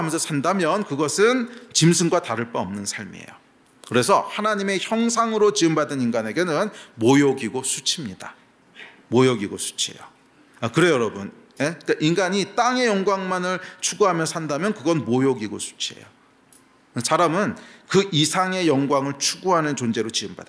산다면 그것은 짐승과 다를 바 없는 삶이에요. 그래서 하나님의 형상으로 지음받은 인간에게는 모욕이고 수치입니다. 모욕이고 수치예요. 아, 그래 여러분. 예? 그러니까 인간이 땅의 영광만을 추구하며 산다면 그건 모욕이고 수치예요. 사람은 그 이상의 영광을 추구하는 존재로 지음받았어요.